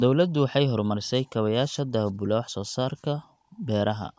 Dawladdu waxay horumarisay kaabayaasha daabula wax soo saarka beeraha.